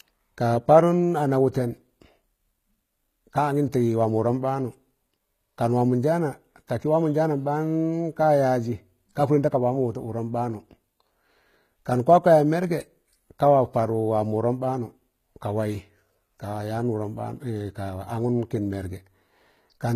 ka parụn ana wụtẹn ka anyiṇ tị wamọ wụ rọm ɓaanụ kan wamọ njaana, takị wamọ njaanam ɓaan ka yajị ka pọdịnda kaba wamọ wụdọm ɓaanụ, kanu wamon jaana takị wamon jaan ɓaanu ka yazi ka podin ta kaab wudun ɓaanu, kan ka yaaz mẹrgẹ ka parọka yaan wụrọm ɓaan ka anụm kịn mẹrgẹ kan